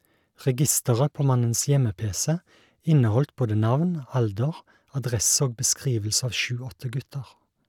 Registeret på mannens hjemme-pc inneholdt både navn, alder, adresse og beskrivelse av sju-åtte gutter.